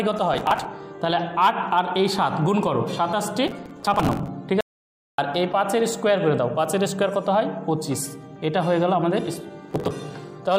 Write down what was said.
কত হয় আট তাহলে আট আর এই সাত গুণ করো সাতাশটি ছাপান্ন ঠিক আর এই পাঁচের স্কোয়ার করে দাও পাঁচের স্কোয়ার কত হয় পঁচিশ এটা হয়ে গেল আমাদের উত্তর তাহলে